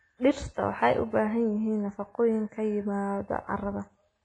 Dhirta waxay u baahan yihiin nafaqooyin ka yimaada carrada.